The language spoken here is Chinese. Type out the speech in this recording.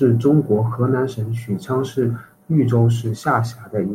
是中国河南省许昌市禹州市下辖的一